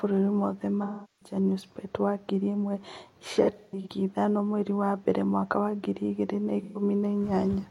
Newsbeat wa ngiri ĩmwe cia tarĩki ithano mweri wa mbere mwaka wa ngiri igĩrĩ na ikũmi na inyanya.